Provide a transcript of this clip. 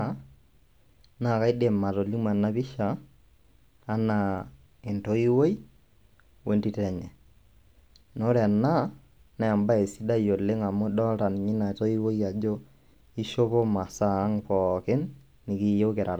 naa kaidim atolimu ena pisha enaa entoiwuoi wentito enye naa ore ena naa embaye sidai oleng amu idol ninye ina toiwuoi ajo keishopo imasaang pookin nikiiyieu kira